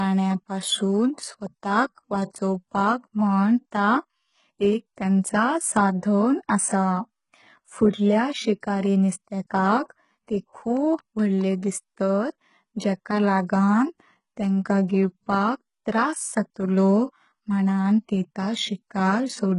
प्राणयापासून स्वातक वचोवपाक म्हून त एक तेंचा साधन आसा। फुडल्या शिकारी निस्त्याकाक तेह खूप दिसतात जेका लगण तेंका गिलपाक त्रास जातलो म्हणजेन तेह त शिकर